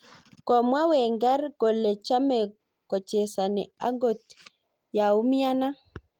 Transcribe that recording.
Komwa Wenger kole chame kochesani angot yaumianat